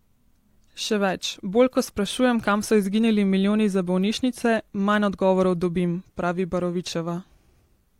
Še več: "Bolj ko sprašujem, kam so izginili milijoni za bolnišnice, manj odgovorov dobim," pravi Barovičeva.